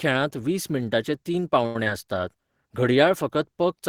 खेळांत वीस मिण्टांचे तीन पावंडे आसतात, घडयाळ फकत पक